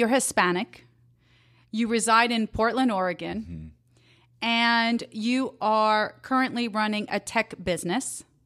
you're Hispanic. You reside in Portland, Oregon. Mm-hmm. And you are currently running a tech business.